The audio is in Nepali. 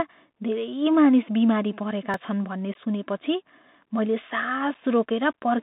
धेरै मानिस बिमारी परेका छन् भन्ने सुनेपछि मैले सास रोकेर